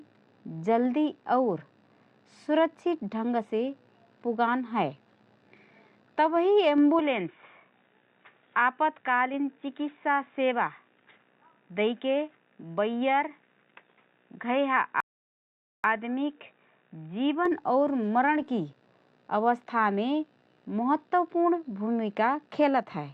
जल्दी और सुरक्षित ढंगसे पुगान हए । तबही एम्बुलेन्स आपतकालीन चिकित्सा सेवा दैके बैयर, घैहा आदमिक जीवन और मरणकी अवस्थामे महत्वपूर्ण भूमिका खेलत हए